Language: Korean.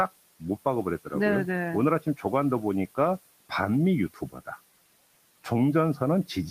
딱 못 박아버렸더라고요. 네네. 네. 오늘 아침 조간도 보니까 반미 유튜버다. 종전선언 지지